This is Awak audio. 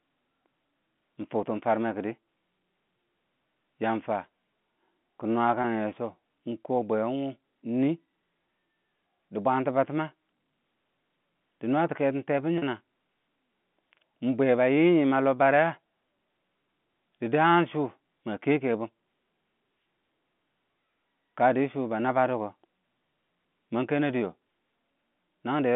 ɪng fʊktʊn fərmɛ kɪdɪ, yəən fəə kɪ nwə kən yɛ sɔ, mɪ kɔ bwɛl wʊ ɪng nɪɪ, dɪ bwəntɪn bətɪn ɪng yə, dɪ nwətɔ lkɛtɪn tɛn bɪnshɪn ɪng yə, ɪng bwɛ bə yɪɪ yɪɪm ə lɔ bərɛ ɪng yə, dɪ dəən shʊ mə kɛkɛ bʊn, kə dɪ shʊ bə nə bədɛ kʊ, məng kənədɪ yɔɔ, nəng dɛ